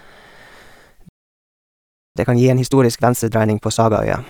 Det kan gi en historisk venstredreining på sagaøya.